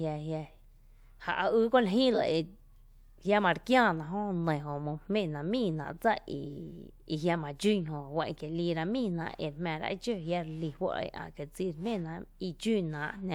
jia, jia ja yy kö la jÿÿ lɇ e jiama re kiääna jö ejö my jménáá’ míi náá’ dsa i jiama dxún jö juá’n kie’ liirá’ míí náá’ ere jmⱥⱥrá’ e dxó jai’ relí juó’ e ä’ kie’ dsi ere jménáá’ idxúnáá’